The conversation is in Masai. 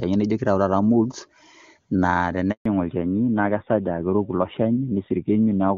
naijo keitayu taata molds naa tenejing' olchani naa kesej aa keroku ilo shani neisirkiinyu, neeku